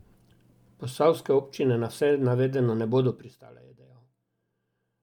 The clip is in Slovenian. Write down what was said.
Posavske občine na vse navedeno ne bodo pristale, je dejal.